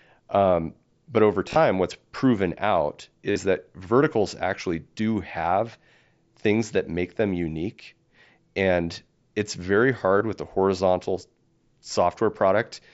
Um, but over time, what's proven out is that verticals actually do have things that make them unique. And it's very hard with the horizontal software product